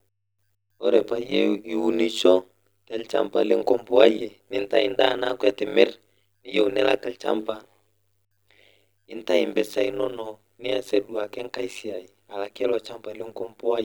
Ore peyie iunisho telchamba linkombowaiye nintai indaa naaku eitu imir, niyeu nilak ilchamba ,nintai impisai inono niasie duake enkae siai alakie ilo ilchamba linkombowaiye